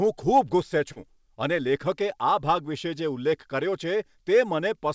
હું ખૂબ ગુસ્સે છું અને લેખકે આ ભાગ વિશે જે ઉલ્લેખ કર્યો છે, તે મને